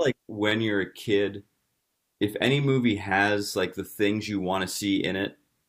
how, like when you're a kid, if any movie has like the things you want to see in it,